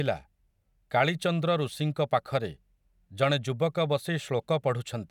କାଳିଚନ୍ଦ୍ର ଋଷିଙ୍କ ପାଖରେ, ଜଣେ ଯୁବକ ବସି ଶ୍ଳୋକ ପଢ଼ୁଛନ୍ତି